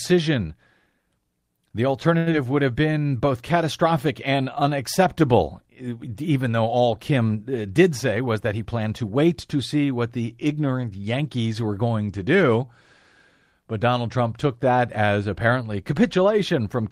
decision the alternative would have been both catastrophic and unacceptable, even though all Kim uh, did say was that he planned to wait to see what the ignorant Yankees were going to do. But Donald Trump took that as apparently capitulation from